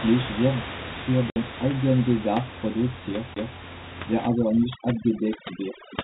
wird für den Eigenbedarf produziert, der aber nicht abgedeckt wird.